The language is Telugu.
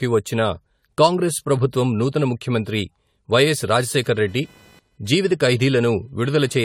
వచ్చిన, కాంగ్రెస్ ప్రభుత్వం నూతన ముఖ్యమంత్రి వైఎస్ రాజశేఖరరెడ్డి, జీవిత ఖైదీలను విడుదల